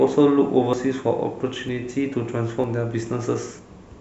also looked overseas for opportunity to transform their businesses